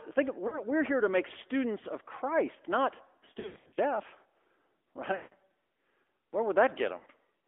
think of, we're, we're here to make students of Christ, not students of Jeff, right? Where would that get them?